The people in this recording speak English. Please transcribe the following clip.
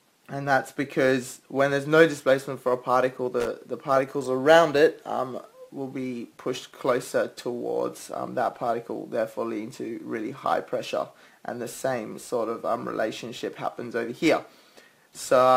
and that's because when there's no displacement for a particle, the, the particles around it um, will be pushed closer towards um, that particle, therefore leading to really high pressure. And the same sort of um, relationship happens over here. So